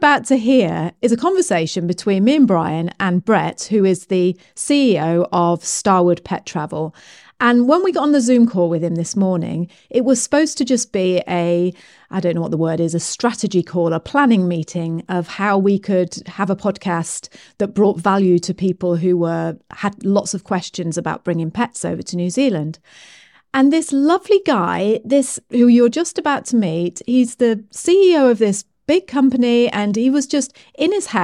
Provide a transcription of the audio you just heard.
about to hear is a conversation between me and Brian and Brett, who is the CEO of Starwood Pet Travel. And when we got on the Zoom call with him this morning, it was supposed to just be a, I don't know what the word is, a strategy call, a planning meeting of how we could have a podcast that brought value to people who were had lots of questions about bringing pets over to New Zealand. And this lovely guy, this who you're just about to meet, he's the CEO of this big company and he was just in his